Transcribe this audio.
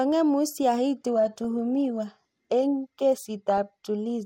Kogong'em usyahiti watuhumiwa eng kesiit ab Tulisa